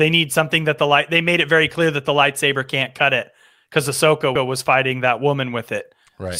they need something that the light. They made it very clear that the lightsaber can't cut it because Ahsoka was fighting that woman with it. Right.